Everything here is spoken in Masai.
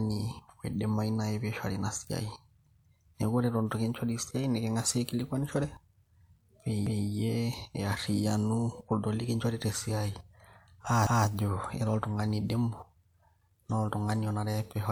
oidimai naaji pishori ina siai neeku ore eto itu kinchori esiai niking'asi aikilikuanishore peyie earriyianu kuldo likinchorita esiai ajo ira oltung'ani oidimu naa oltung'ani onare pishori